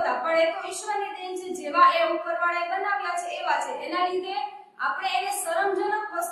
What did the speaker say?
હોતા પણ એ તો ઈશ્વરની દેન છે જેવા એ ઉપરવાળાએ બનાવ્યા છે એવા છે એના લીધે આપણે એને શરમજનક